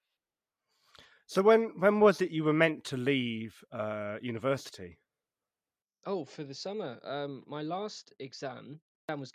So when when was it you were meant to leave uh, university? Oh, for the summer. Um, my last exam was